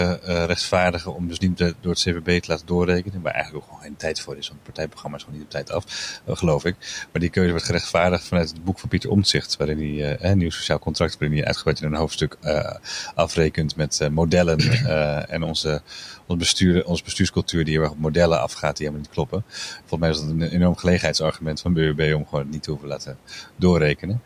eh, rechtvaardigen om dus niet door het CVB te laten doorrekenen, waar eigenlijk ook gewoon geen tijd voor is, want het partijprogramma is gewoon niet op tijd af, eh, geloof ik. Maar die keuze werd gerechtvaardigd vanuit het boek van Pieter Omtzigt, waarin hij een nieuw sociaal contract, waarin hij uitgebreid in een hoofdstuk afrekent met modellen en onze, ons bestuur, ons bestuurscultuur die heel erg op modellen afgaat die helemaal niet kloppen. Volgens mij is dat een enorm gelegenheidsargument van BUB om gewoon niet te hoeven laten doorrekenen.